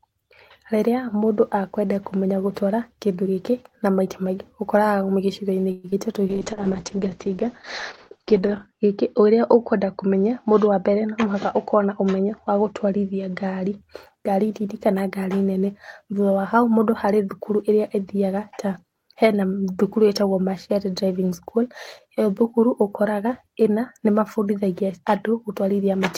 Rĩrĩa mũndũ akwenda kũmenya gũtwara kĩndũ gĩkĩ na maita maingĩ ũkoraga gĩcigo-inĩ gitũ tũgĩtaga matinga tinga. Kĩndũ gĩkĩ ũrĩa ũkwenda kũmenya, ũndũ wa mbere no nginya ũkorwo na ũmenyo wa gũtwarithia ngari. Ngari nini kana ngari nene. Thutha wa hau mũndũ harĩ thukuru ĩrĩa athiyaga ta hena cukuru ĩtagwo Marshel Driving School ĩyo thukuru ũkoraga nĩmabũndithagia andũ gũtwarithia